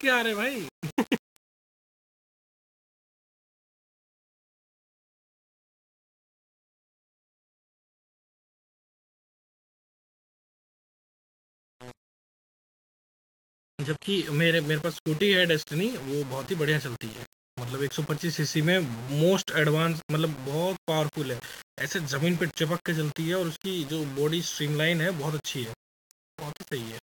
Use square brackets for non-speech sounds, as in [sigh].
के आ रहे भाई [laughs] हम्म। जबकि मेरे मेरे पास स्कूटी है डेस्टिनी वो बहुत ही बढ़िया चलती है मतलब 125 सीसी में मोस्ट एडवांस मतलब बहुत पावरफुल है ऐसे जमीन पे चिपक के चलती है और उसकी जो बॉडी स्ट्रीमलाइन है बहुत अच्छी है बहुत ही सही है